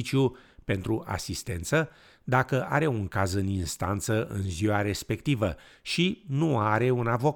pentru asistență dacă are un caz în instanță în ziua respectivă și nu are un